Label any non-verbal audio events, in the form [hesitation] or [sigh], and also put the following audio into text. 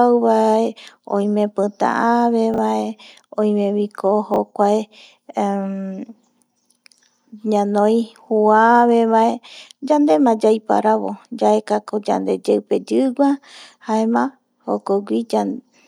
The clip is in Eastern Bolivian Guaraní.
oime pita avevae oimeviko jokuae [hesitation] ñanoi juavevae yandema yaiparavo yaekako yandeyaupe yigua jaema jokogui